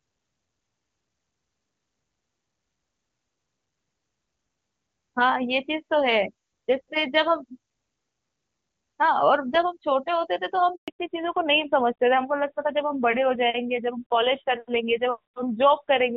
हाँ ये चीज तो है जैसे जब हम हाँ और जब हम छोटे होते थे तो हम इतनी चीजों को नहीं समझते थे हमको लगता था जब हम बड़े हो जाएंगे जब हम कॉलेज कर लेंगे जब हम जॉब करेंगे